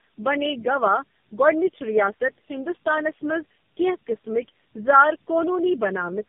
بنے گوا گۄڈٕنچ ریاست ہندوستانس منٛز کینٛہہ قسمٕکۍ زار قونونی بناونہٕ